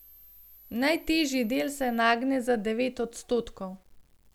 Najtežji del se nagne za devet odstotkov.